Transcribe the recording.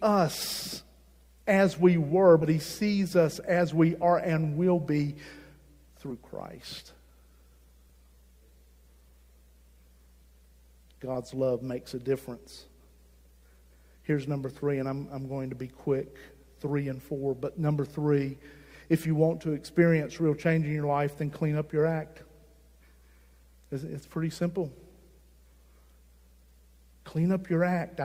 us as we were, but He sees us as we are and will be through Christ. God's love makes a difference. Here's number three, and I'm, I'm going to be quick three and four. But number three, if you want to experience real change in your life, then clean up your act. It's, it's pretty simple. Clean up your act. I